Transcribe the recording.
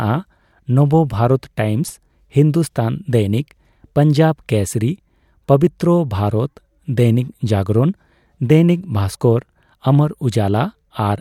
Nav Bharat Times, Hindustan Dainik, Punjab Kesari, Pavitra Bharat, Dainik Jagran, Dainik Bhaskar, Amar Ujala ᱟᱨ